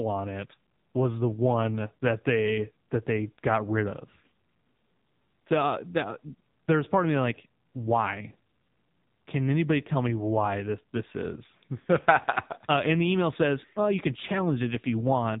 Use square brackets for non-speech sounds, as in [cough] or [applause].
on it was the one that they that they got rid of. So uh, that, there's part of me like, why? can anybody tell me why this this is? [laughs] uh, and the email says, "Oh, you can challenge it if you want."